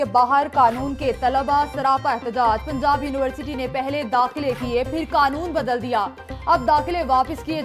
बाहर कानून के तलबा सरापा एहतजाज पंजाब यूनिवर्सिटी ने पहले दाखिले किए फिर कानून बदल दिया अब दाखिले वापस किए